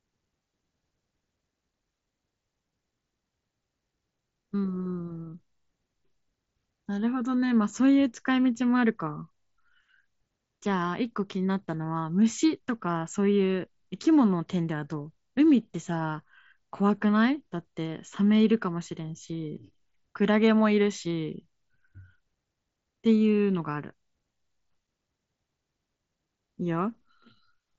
うんうんなるほどねまあそういう使い道もあるかじゃあ、一個気になったのは、虫とかそういう生き物の点ではどう海ってさ、怖くないだって、サメいるかもしれんし、クラゲもいるし、っていうのがある。いや、